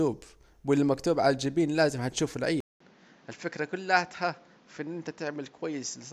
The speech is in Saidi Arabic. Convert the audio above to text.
والي مكتوب عالجبين لازم تشوفه العين، الفكرة كلاتها انك انت تعمل كويس